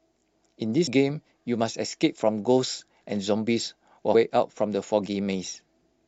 in this game you must escape from ghosts and zombies while way out from the foggy maze